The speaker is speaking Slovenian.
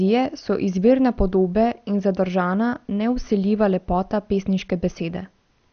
so izvirne podobe in zadržana, nevsiljiva lepota pesniške besede.